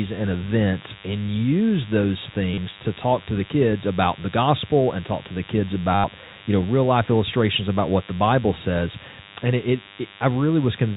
and events and use those things to talk to the kids about the gospel and talk to the kids about you know real life illustrations about what the bible says and it, it, it, I really was